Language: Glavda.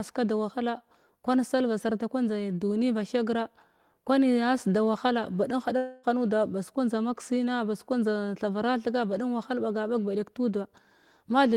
sekada wahala kwan sal ba sar takwan ei duni ba shagra kwani a seda wahala badium haɗavet hadeg nuda bazkwa njda maksina baz kwa njdamn thavara dethaga baɗum wahal ɓaga ɓagba dekk tuda ma thei